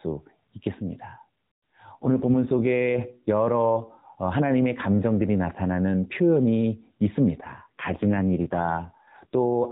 수 있겠습니다. 오늘 본문 속에 여러 어, 하나님의 감정들이 나타나는 표현이 있습니다. 가증한 일이다. 또